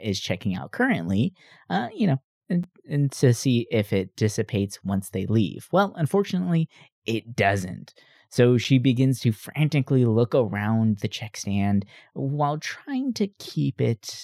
is checking out currently. Uh, you know, and, and to see if it dissipates once they leave. Well, unfortunately, it doesn't. So she begins to frantically look around the check stand while trying to keep it